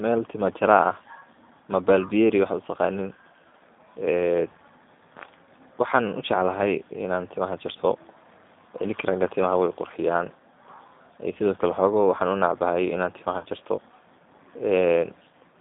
mel timo jara ah ama bal biyeri waxad utaqanin. Waxan ujeclahy inan timaha jarto ee nika raga ah timaha way qurxiyan ,en sidhiokale xogo waxan unec bahay inan timaha jarto,